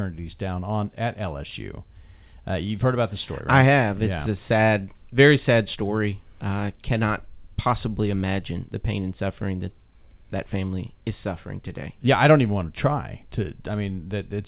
fraternities down on at LSU. Uh, you've heard about the story, right? I have. It's yeah. a sad, very sad story. I cannot possibly imagine the pain and suffering that that family is suffering today. Yeah, I don't even want to try to. I mean, that it's